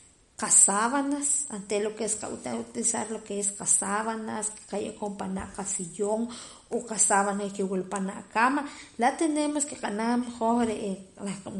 qasabanas oontera lo que qab'an utilizar qasabanas qaye'koon pa' naa qasillon o sabanas que wula pa naa cama la tenemos que qanaam hoj reh wula